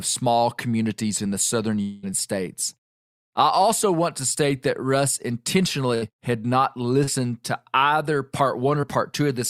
of small communities in the southern United States. I also want to state that Russ intentionally had not listened to either part one or part two of the